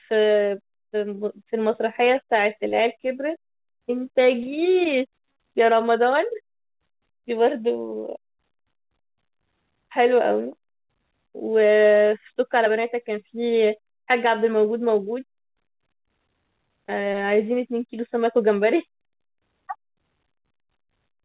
في في في المسرحية بتاعت العيال كبرت انت جيت يا رمضان دي برضو حلوة قوي وفي سك على بناتك كان في حاج عبد الموجود موجود آه عايزين 2 كيلو سمك وجمبري